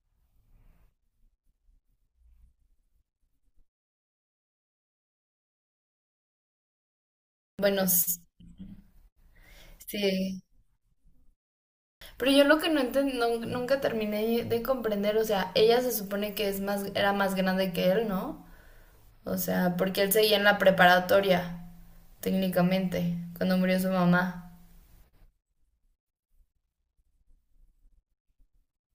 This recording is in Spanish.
Bueno, s- sí. Pero yo lo que no enten- no- nunca terminé de comprender, o sea, ella se supone que es más, era más grande que él, ¿no? O sea, porque él seguía en la preparatoria, técnicamente, cuando murió su mamá.